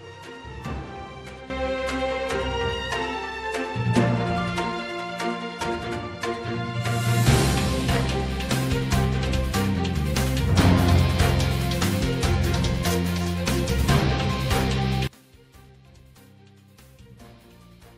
Premkumar